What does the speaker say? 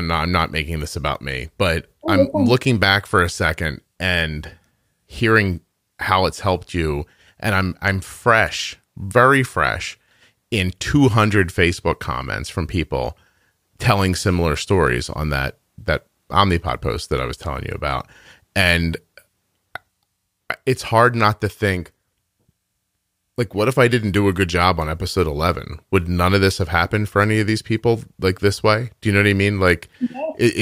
I'm not making this about me, but oh, I'm looking back for a second and hearing how it's helped you, and I'm I'm fresh, very fresh, in 200 Facebook comments from people telling similar stories on that that Omnipod post that I was telling you about, and it's hard not to think like what if I didn't do a good job on episode 11? Would none of this have happened for any of these people like this way? Do you know what I mean? Like it,